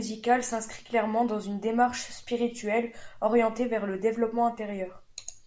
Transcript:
musicale s'inscrit clairement dans une démarche spirituelle orientée vers le développement intérieur.